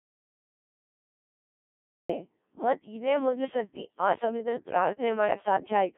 ಎದ್ದೆ ಮತ್ ಇದೆ ಮೊದ್ಲ ಸರ್ತಿ ಆ ಸಮ್ಯದಲ್ ಪ್ರಾರ್ಥನೆ ಮಾಡಕ್ ಸಾಧ್ಯ ಆಯ್ತು.